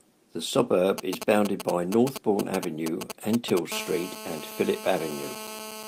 The suburb is bounded by Northbourne Avenue, Antill Street and Philip Avenue.